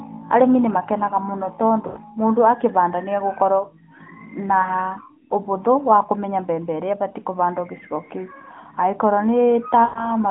arĩmi nĩmakenaga mũno tondũ akĩhanda nĩagũkorwo na ũhũthũ wa kũmenya mbembe iria ibatiĩ kũhandwo gĩcigo kĩu. Angĩkorwo nĩ ta ma